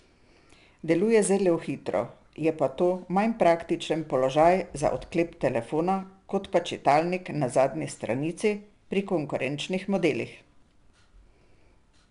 Deluje zelo hitro, je pa to manj praktičen položaj za odklep telefona kot pa čitalnik na zadnji stranici pri konkurenčnih modelih.